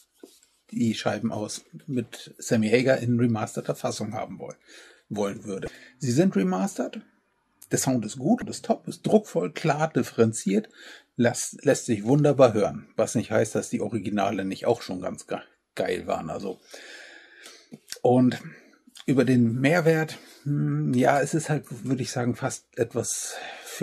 die Scheiben aus mit Sammy Hager in remasterter Fassung haben wollen, wollen würde. Sie sind remastered. Der Sound ist gut, Sound ist top, ist druckvoll, klar, differenziert, lässt, lässt sich wunderbar hören. Was nicht heißt, dass die Originale nicht auch schon ganz geil waren. Also. Und über den Mehrwert, hm, ja, es ist halt, würde ich sagen, fast etwas für